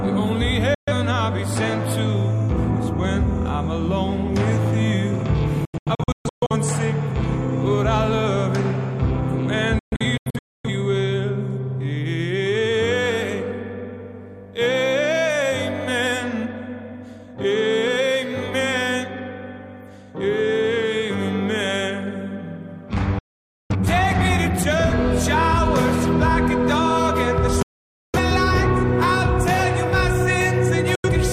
The only heaven I'll be sent to is when I'm alone with you. I was born sick, but I love it. church, I worship like a dog in the